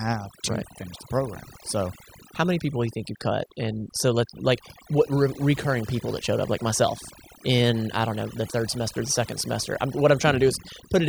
have to right. finish the program. So how many people do you think you cut? And so let's like what re- recurring people that showed up, like myself in I don't know the third semester, the second semester. I'm, what I'm trying to do is put it